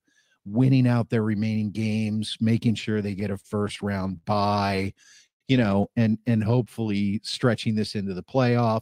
winning out their remaining games, making sure they get a first round bye, you know, and and hopefully stretching this into the playoffs